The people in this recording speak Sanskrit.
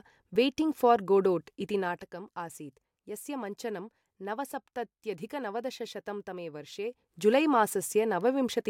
वेटिंग् फ़ॉर् गोडोट् इति नाटकम् आसीत्, यस्य मञ्चनं नवसप्तत्यधिक नवदशशतं तमे वर्षे जुलैमासस्य नवविंशतिः